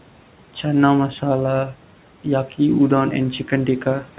Chana Masala Yaki Udon and Chicken Tikka